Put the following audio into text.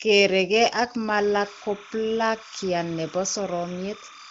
Kereke ak malakoplakia ne po soroomny'eet.